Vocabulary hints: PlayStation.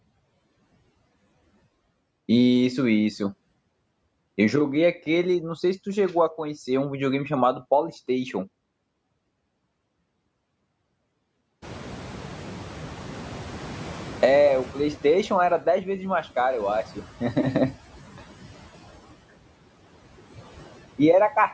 Isso, isso. Eu joguei aquele, não sei se tu chegou a conhecer, um videogame chamado PlayStation. É, o PlayStation era 10 vezes mais caro, eu acho. E era